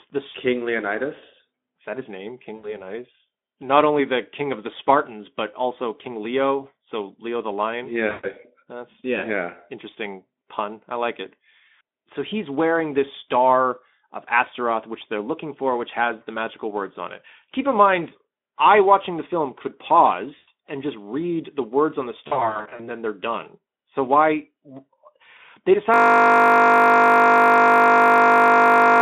this King Leonidas? Is that his name? King Leonidas? Not only the king of the Spartans, but also King Leo, so Leo the Lion. Yeah. That's yeah. yeah. Interesting pun. I like it. So he's wearing this star of Astaroth, which they're looking for, which has the magical words on it. Keep in mind, I watching the film could pause and just read the words on the star and then they're done. So why they decide the